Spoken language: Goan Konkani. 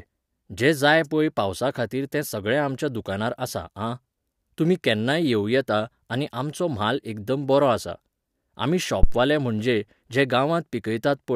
जें जाय पोय पावसाखातीर तें सगळें आमच्या दुकानार आसा, आं. तुमी केन्नाय येवूं येता, आनी आमचो म्हाल एकदम बरो आसा. आमी शॉपवाले म्हणजे, जे गांवांत पिकयतात